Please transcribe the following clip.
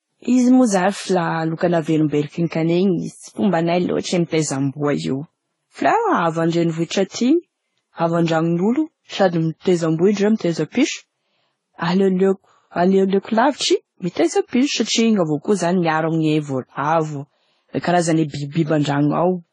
Izy moa zany e loka naverimberiko igny e, sy fombanay loatry e miteza amboa io fa la avy andrenivohitra aty, avy andragn'olo sady miteza amboa indreo, miteza piso, ale- aleoleoko lavitry miteza piso satria igny avao koa zany miaro ame voalavo, e karazane bibibiby an-dragno gnao,